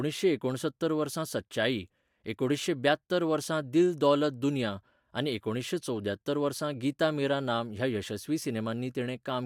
एकुणीसशें एकूणसत्तर वर्सा सचाई, एकुणीसशें ब्यात्तर वर्सा दिल दौलत दुनिया आनी एकुणीसशें चौद्यात्तर वर्सा गीता मेरा नाम ह्या यशस्वी सिनेमांनी तिणें काम